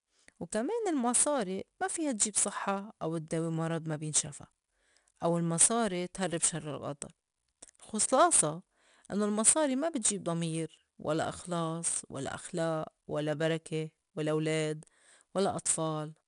وكمان المصاري ما فيا تجيب صحّة أو تداوي مرض ما بينشفى، أو المصاري تهرّب شر القدر. الخُص- الخُلاصة إنّو المصاري ما بتجيب ضمير، ولا إخلاص، ولا أخلاق، ولا بركة، ولا ولاد ولا أطفال،